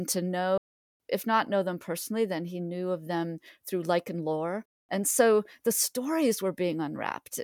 to know, if not know them personally, then he knew of them through lichen lore. And so the stories were being unwrapped. It